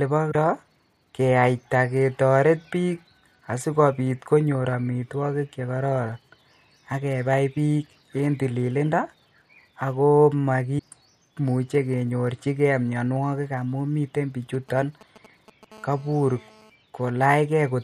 eleboko keyaita ketoret biik asikobit konyor amitwokik chekororon ak kebai biik en tililindo ak ko mokimuche kenyorchike mionwokik amun miten bichuton kobur kolachke ko